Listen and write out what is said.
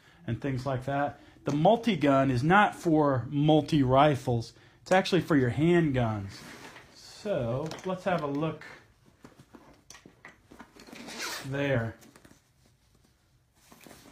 and things like that. The multi-gun is not for multi-rifles. It's actually for your handguns. So let's have a look there.